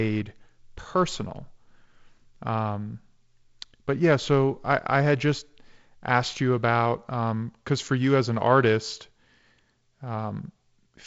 made personal. Um, but yeah, so I, I had just asked you about because um, for you as an artist, um,